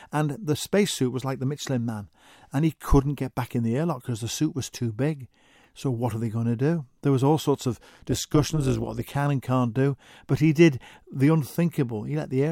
And the spacesuit was like the Michelin man. And he couldn't get back in the airlock because the suit was too big. So what are they going to do? There was all sorts of discussions as what they can and can't do, but he did the unthinkable. He let the air